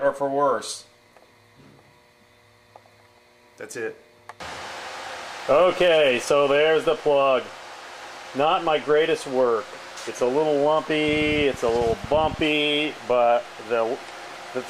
or for worse. That's it. Okay, so there's the plug not my greatest work. It's a little lumpy, it's a little bumpy, but the, the